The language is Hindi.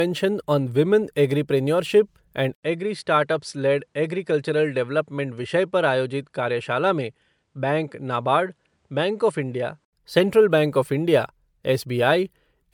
convention on women agripreneurship and agri startups led agricultural development विषय पर आयोजित कार्यषाला में bank NABARD, bank of India, central bank of India, SBI,